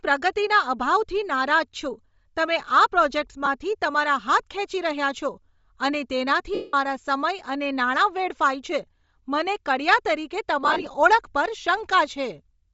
પ્રગતિના અભાવથી નારાજ છું. તમે આ પ્રોજેક્ટ્સમાંથી તમારા હાથ ખેંચી રહ્યાં છો અને તેનાથી મારા સમય અને નાણાં વેડફાય છે, મને કડિયા તરીકે તમારી ઓળખ પર શંકા છે.